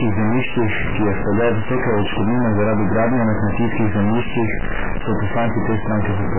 zemljiščih, ki je vpeljal visoke odškodnine zaradi gradnje na kmetijskih zemljiščih, so poslanci te stranke